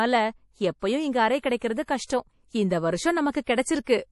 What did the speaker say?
எப்பயும் இங்க அறை கிடைக்கிறது கஷ்டம், இந்த வருஷம் நமக்கு கிடைச்சிருக்கு.